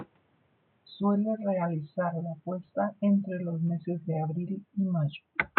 Suele realizar la puesta entre los meses de abril y mayo.